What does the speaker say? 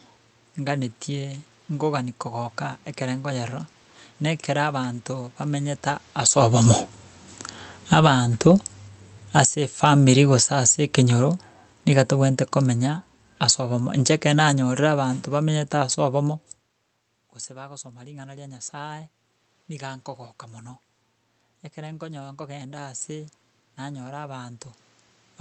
nganetieee nkogani kogoka ekere nkonyerora, na ekere abanto bamenyete ase obomo, abanto ase efamiri gose ase ekenyoro, niga tobwenerete komenya, ase obomo, inche ekero nanyorire abanto bamenyete ase obomo, gose bagosoma ring'ana ria nyasaye, niga nkogoka mono. Ekere nkonyo nkogenda ase nanyora abanto,